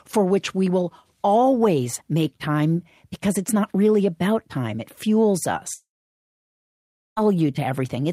for which we will always make time because it's not really about time. It fuels us. value to everything.